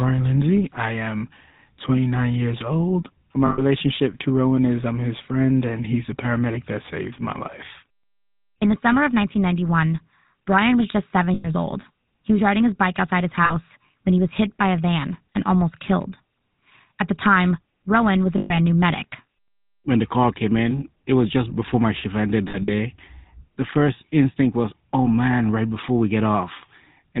Brian Lindsay. I am 29 years old. My relationship to Rowan is I'm his friend and he's the paramedic that saved my life. In the summer of 1991, Brian was just seven old. He was riding his bike outside his house when he was hit by a van and almost killed. At the time, Rowan was a new medic. When the call came in, it was just before my shift ended that day, the first instinct was, oh man, right before we get off. And